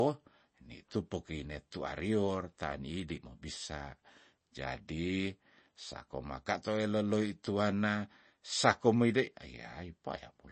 nitu pokiy netua rior taani di mo pisah jadi sako maka toe leloit tuanna sako meide ayah ipoya